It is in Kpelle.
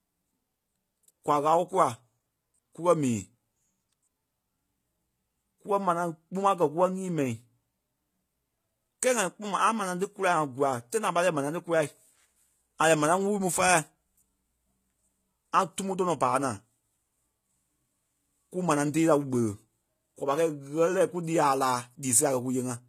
Kwa ɣáu kúla kú kɛ́ mii kúɛ manaŋ kpúa kɛ̀ kúɛ nyii mɛi. Kɛ́ ŋa ã- ã manaŋ tí kulai ã kùla, tãi da ŋa pâi lɛɛi manaŋ tí kúlai ŋa lɛɛ manaŋ tí kulai ŋa lɛɛ manaŋ wurui mu falai ŋá tumu tɔnɔ paa naa kúu manaŋ tée la kú gbele kwa pâi kɛ̂i ɣɛ́lɛi kú líi aâ laa lii sêe aâ kɛ́ kú yée ŋá.